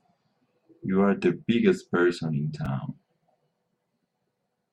You're the biggest person in town!